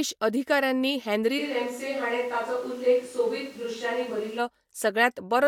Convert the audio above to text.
अधिकाऱ्यांनी Henry Ramsay हाणें ताचो उल्लेख सोबीत दृश्यांनी भरिल्लो सगळ्यांत बरो